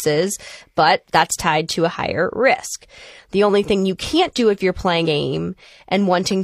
spaces, but that's tied to a higher risk. The only thing you can't do if you're playing game and wanting